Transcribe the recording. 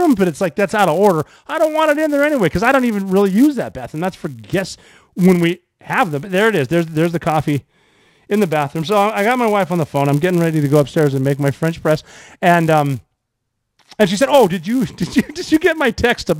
but it's like that's out of order. I don't want it in there anyway because I don't even really use that bathroom. That's for guests when we have them. But there it is. There's there's the coffee in the bathroom. So I got my wife on the phone. I'm getting ready to go upstairs and make my French press, and um, and she said, "Oh, did you did you did you get my text